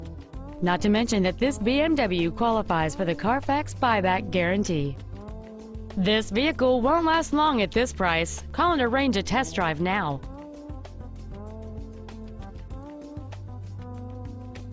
Not to mention that this BMW qualifies for the Carfax buyback guarantee. This vehicle won't last long at this price. Call and arrange a test drive now.